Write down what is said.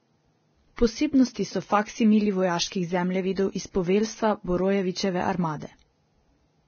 Posebnost so faksimili vojaških zemljevidov iz poveljstva Borojevićeve armade.